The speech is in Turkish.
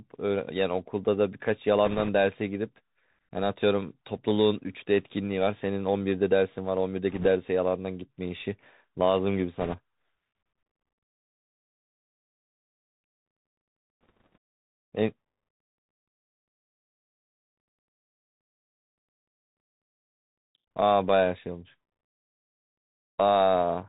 öğre- yani okulda da birkaç yalandan derse gidip yani atıyorum topluluğun üçte etkinliği var. Senin on birde dersin var. on birdeki derse yalandan gitme işi lazım gibi sana. En, aa bayağı şey olmuş. Aa